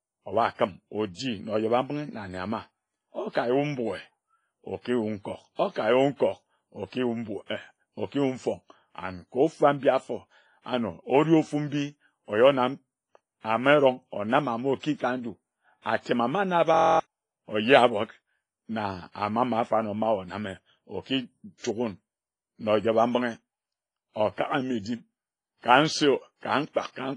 owa kim oji na oyebambinghe na ane ama okayun mbuea okiwun nkok okayun nkok mbuea okiyun mfong and kor ofam mbi afor anor ore ofumbi oyor nam amim erong anam na amim oki ka nju atema ama na aba oye abor na amim ama afarno ma oname oki chugiin na ojebambinghe okak anne ejik ka nsioo ka mkpak ka